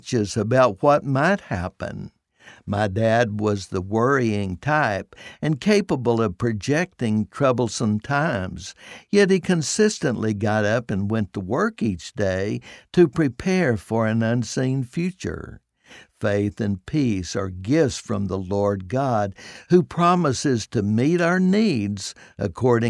anxious about what might happen. My dad was the worrying type and capable of projecting troublesome times, yet he consistently got up and went to work each day to prepare for an unseen future faith, and peace are gifts from the Lord God, who promises to meet our needs according